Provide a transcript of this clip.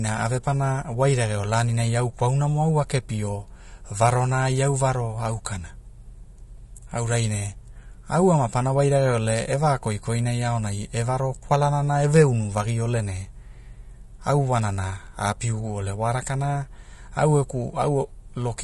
ave pana wairageo laninai au kwauanamo a kepi o, varona ai au varo aukana, aurai ne, au ama pana rage ole e va koikoinai aonai e varo kwalanana eve unuvagi ole ne, au wanana a api ugu ole wa raka na, au geku, au lokiku